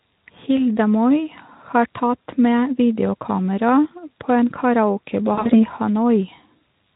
Hilde Moi har tatt med videokamera på en karaokebar i Hanoi.